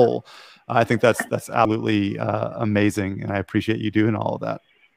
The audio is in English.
whole. I think that's that's absolutely uh, amazing, and I appreciate you doing all of that.